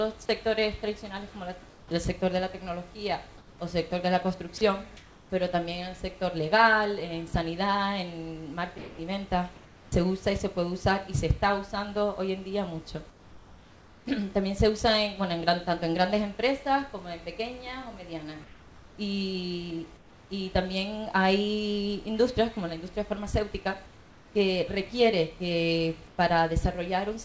sectores tradicionales como el sector de la tecnología o sector de la construcción, pero también en el sector legal, en sanidad, en marketing y ventas, se usa y se puede usar y se está usando hoy en día mucho. también se usa tanto en grandes empresas como en pequeñas o medianas. Y, y también hay industrias, como la industria farmacéutica, que requiere que para desarrollar un